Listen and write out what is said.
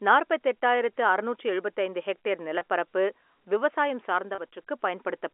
நாற்பத்தி எட்டாயிரத்தி அறநூற்றி எழுபத்தைந்து ஹெக்டேர் நிலப்பரப்பு விவசாயம் சார்ந்தவற்றுக்குப் பயன்படுத்தப்படுகிறது.